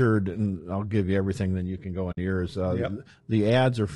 and I'll give you everything, then you can go into yours. Uh, yep. The ads are